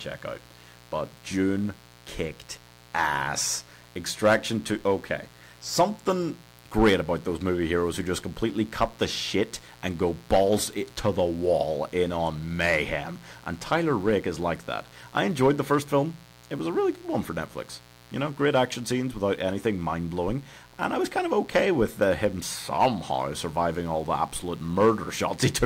check out. But June kicked ass. Extraction 2, okay. Something great about those movie heroes who just completely cut the shit and go balls it to the wall in on mayhem. And Tyler Rake is like that. I enjoyed the first film, it was a really good one for Netflix. You know, great action scenes without anything mind blowing, and I was kind of okay with uh, him somehow surviving all the absolute murder shots he took